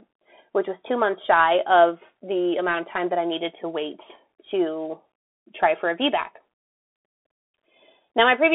which was two months shy of the amount of time that I needed to wait to try for a VBAC. Now, my previous